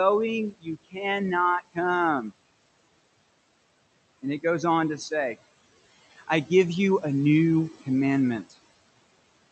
going, you cannot come. And it goes on to say, I give you a new commandment